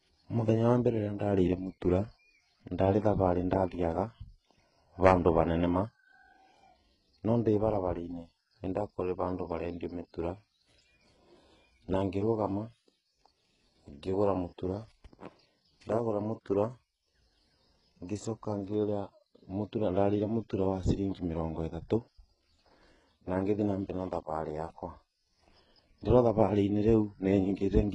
Mũthenya wa mbere rĩrĩa ndarĩire mũtura ndarĩ thabarĩ ndathiaga bandũ banene ma no ndĩ barabara-inĩ nĩ ndakorire handũ barendio mĩtura na ngĩrugama ngĩgũra mũtura. Ndagũra mũtura ngĩcoka ngĩũrĩa mũtura ndarĩire mũtura wa ciringi mĩrongo ĩtatũ, na ngĩthiĩ na mbere na thabarĩ yakwa. Ndĩrĩ o thabarĩ-inĩ rĩu nĩ nyingĩrire